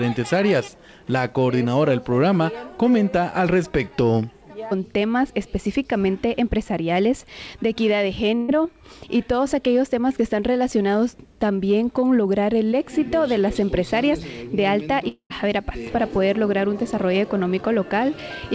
diferentes áreas. La coordinadora del programa comenta al respecto. Con temas específicamente empresariales de equidad de género, y todos aquellos temas que están relacionados también con lograr el éxito de las empresarias de alta y baja Verapaz para poder lograr un desarrollo económico local